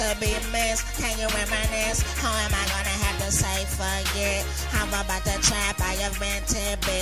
to be missed. Can you reminisce? am I gonna have to say forget? I'm about to trap. I invented